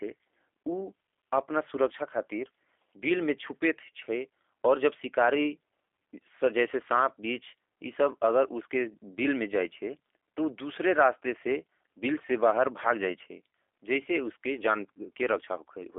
उन अपना सुरक्षा खातीर बिल में छुपेत चे और जब सिकारी जैसे सांप, बीच ये सब अगर उसके बिल में जायेंचे तो उन दूसरे रास्ते से बिल से बाहर भाग जायेंचे जैसे उसके जानवर के रक्ष करते होगे जैसे आपको